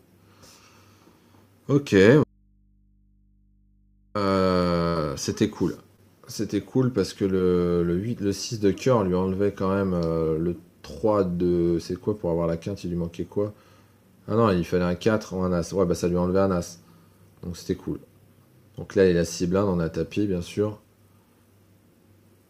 Ok, Euh, c'était cool. C'était cool parce que le, 8, le 6 de cœur lui enlevait quand même euh, le 3 de... C'est quoi pour avoir la quinte Il lui manquait quoi ah non, il fallait un 4 ou un As. Ouais, bah, ça lui enlevait un As. Donc c'était cool. Donc là, il a 6 blindes, on a tapis, bien sûr.